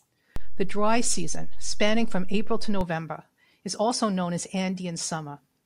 The dry season, spanning from April to November, is also known as "Andean summer".